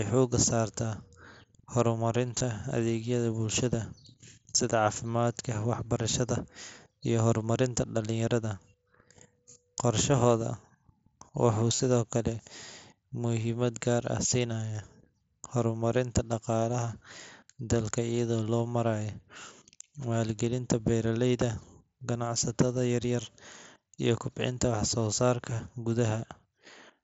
xoogga saartaa horumarinta adeegyada bulshada sida caafimaadka, waxbarashada, iyo horumarinta dhallinyarada. Qorshahooda wuxuu sidoo kale muhiimad gaar ah siinaa horumarinta dhaqaalaha dalka iyada oo loo marayo maalgelinta beeraleyda, ganacsatada yaryar, iyo kobcinta wax soo saarka gudaha.